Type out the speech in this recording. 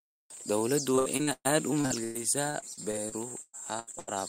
Dawladdu waa inay aad u maalgelisaa beeraha waraabka.